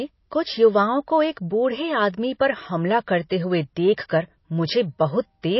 कुछ युवाओं को एक बूढ़े आदमी पर हमला करते हुए देखकर मुझे बहुत तेज